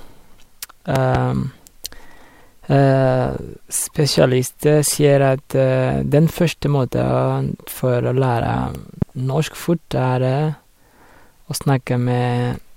Spesialister sier at den første måten for å lære norsk fort, er å snakke med